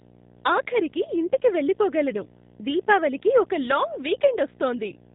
ఆఖరికి ఇంటికి వెళ్ళిపోగలను.దీపావళికి ఒక లాంగ్ వీకెండ్ వస్తోంది.